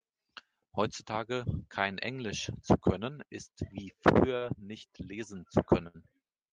Heutzutage kein Englisch zu können ist wie früher nicht lesen zu können.